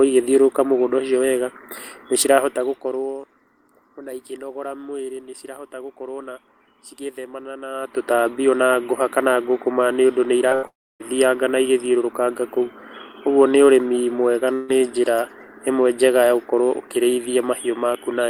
igĩthiũrũrũka mũgũnda ũcio wega, nĩ cirahota gũkorwo ona ikĩnogora mwĩrĩ, nĩ cirahota gũkorwo na cigĩthemana na tũtambi, ona ngũha, kana ngũkũma nĩũndũ nĩ irakorwo igĩthianga na igĩthiũrũrũkanga kũu, ũguo nĩ ũrĩmi mwega nĩ njĩra ĩmwe njega ya gũkorwo ũkĩrĩithia mahiũ maku nayo.